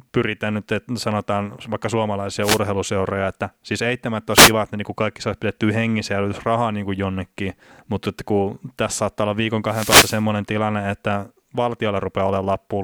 pyritään nyt, että sanotaan vaikka suomalaisia urheiluseuroja, että siis eittämättä olisi kiva, että niin kuin kaikki saisi pidettyä hengissä ja löytyisi rahaa niin kuin jonnekin, mutta että kun tässä saattaa olla viikon kahden päästä semmoinen tilanne, että valtiolla rupeaa olemaan lappuun